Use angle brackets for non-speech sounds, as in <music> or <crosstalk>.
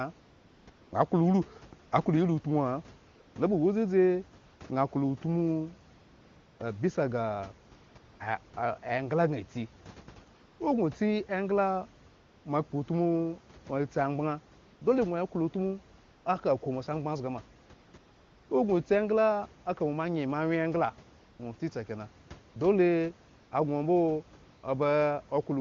aklo iru, aklo iri utmu ŋha, lo ba wo dzudzi gŋa klo utmu a abisa ga <hesitation> engla gŋo atsi, ogŋo otsi engla moakpo utmu moasti amgban dole gŋo klo utmu aka aku moasi amgban zga ma, owo gŋo tsi engla aka ba moanye moaeyen engla, ŋwo wo ticha kena, dole agŋo mbo aba klo